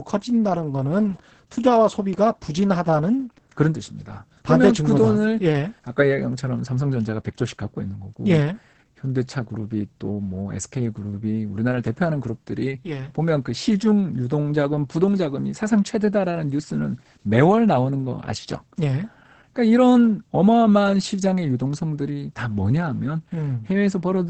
커진다는 거는 투자와 소비가 부진하다는 그런 뜻입니다. 반대 증그 돈을 예. 아까 얘기한처럼 삼성전자가 100조씩 갖고 있는 거고 예. 현대차 그룹이 또 뭐 SK 그룹이 우리나라를 대표하는 그룹들이 예. 보면 그 시중 유동 자금, 부동 자금이 사상 최대다라는 뉴스는 매월 나오는 거 아시죠? 예. 그러니까 이런 어마어마한 시장의 유동성들이 다 뭐냐 하면 음. 해외에서 벌어들인